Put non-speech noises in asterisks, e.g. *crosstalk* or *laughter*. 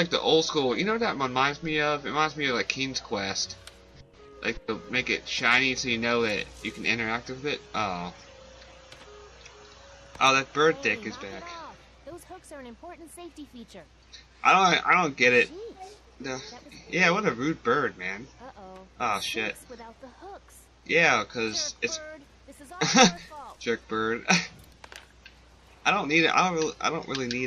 like the old school. You know what that reminds me of? It reminds me of like King's Quest like make it shiny so you know that you can interact with it. Oh. Oh, that bird dick is back. Those hooks are an important safety feature. I don't I don't get it. The, yeah, what a rude bird, man. Oh shit. Yeah, cause it's *laughs* jerk bird. *laughs* I don't need it. I don't really. I don't really need